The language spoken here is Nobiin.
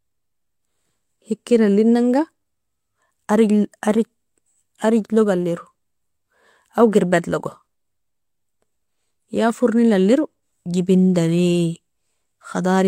heiker alinanga arijlog aliero, aow girbadlogo ya fornil aliero jebindani